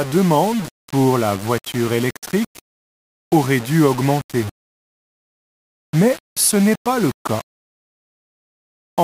demande pour la voiture électrique aurait dû augmenter. Mais ce n'est pas le cas.